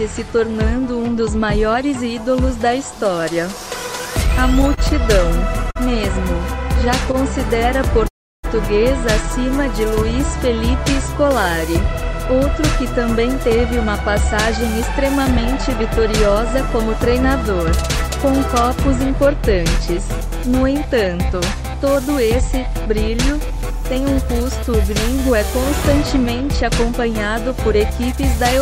e se tornando um dos maiores ídolos da história. A multidão, mesmo, já considera português acima de Luiz Felipe Scolari, outro que também teve uma passagem extremamente vitoriosa como treinador com copos importantes. No entanto, todo esse brilho tem um custo. O gringo é constantemente acompanhado por equipes da